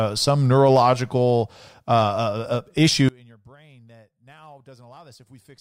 uh, some neurological uh, uh, uh, issue in your brain that now doesn't allow this. If we fix